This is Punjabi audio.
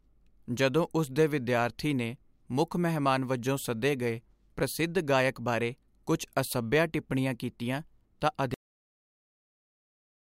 ਜਦੋਂ ਉਸ ਦੇ ਵਿਦਿਆਰਥੀ ਨੇ ਮੁੱਖ ਮਹਿਮਾਨ ਵਜੋਂ ਸੱਦੇ ਗਏ ਪ੍ਰਸਿੱਧ ਗਾਇਕ ਬਾਰੇ ਕੁੱਝ ਅਸੱਭਿਆ ਟਿੱਪਣੀਆਂ ਕੀਤੀਆਂ ਤਾਂ